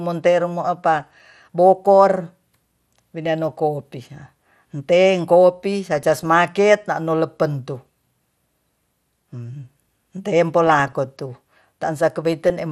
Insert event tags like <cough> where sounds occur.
witumonteru mo apa <noise> bokor <noise> winano kopi <noise> enteng kopi sacasmaket <noise> na'no lepentu <noise> <unintelligible> tempolakutu <noise> tansa kowiten